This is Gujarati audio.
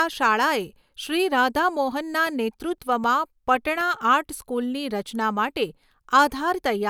શાળાએ શ્રી રાધા મોહનના નેતૃત્વમાં પટણા આર્ટ સ્કૂલની રચના માટે આધાર તૈયાર